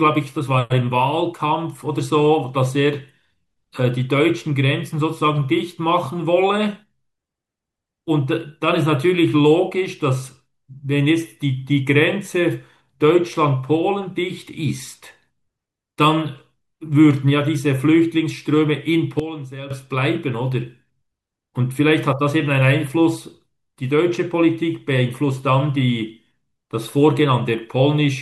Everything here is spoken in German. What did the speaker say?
glaube ich, das war im Wahlkampf oder so, dass er äh, die deutschen Grenzen sozusagen dicht machen wolle. Und d- dann ist natürlich logisch, dass wenn jetzt die, die Grenze Deutschland-Polen dicht ist, dann würden ja diese Flüchtlingsströme in Polen selbst bleiben, oder? Und vielleicht hat das eben einen Einfluss, die deutsche Politik beeinflusst dann die, das Vorgehen an der polnisch,